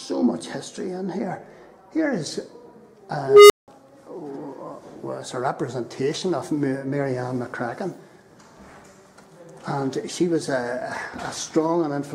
so much history in here. Here is uh, was a representation of Mary Ann McCracken. And she was a, a strong and